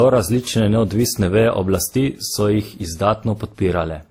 različne neodvisne veje oblasti so jih izdatno podpirale.